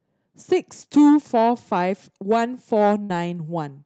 six two four five one four nine one